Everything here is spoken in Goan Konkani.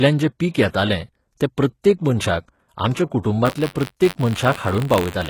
जें पीक येतालें, तें प्रत्येक मनशाक, आमच्या कुटुंबातल्या प्रत्येक मनशाक हाडून पावयताले.